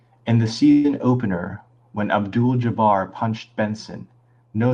In the season opener, when Abdul-Jabbar punched Benson, no